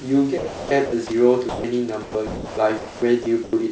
you get to add a zero to any number in your life where do you put